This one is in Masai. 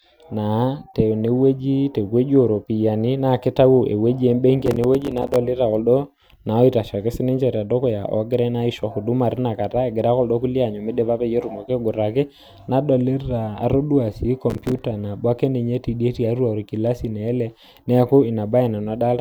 adolita lodipaki aishoo nadoolta leton engor penyo ,kitayu sii ena e mbenki neeku kajo nanu ina baye ena naloito dukuya